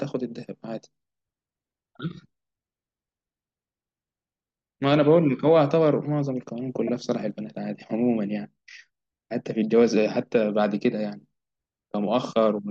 تاخد الذهب عادي ما أنا بقول لك هو يعتبر معظم القوانين كلها في صالح البنات عادي عموما يعني حتى في الجواز حتى بعد كده يعني كمؤخر